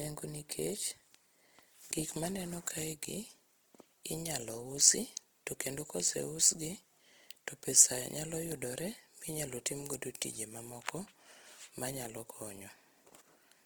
nengo nikech gik ma aneno kaegi, inyalo usi to kendo ka oseusgi to pesa nyalo yudore minyalo timgo tije mamoko manyalo konyo.